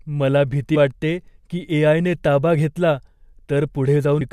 मला भीती वाटते की ए.आय.ने ताबा घेतला तर पुढे जाऊन